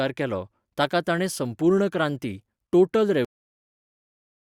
केलो, ताका ताणें संपूर्ण क्रांती, 'टोटल